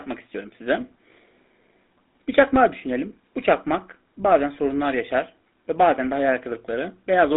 yapmak istiyorum size. Bir çakmağı düşünelim. Bu çakmak bazen sorunlar yaşar ve bazen de hayal kırıklıkları veya